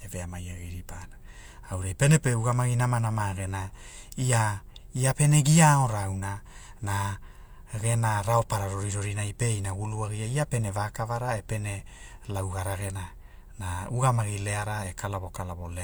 e veamai agi ripa, aura pene pe ugamagi nama gena, ia, ia pene giaora auna, na gena raopara rorirorinai pe inagulu agia ia pene vakavara e pene, laugara gena, na ugamagi, leara e kalavo kalavo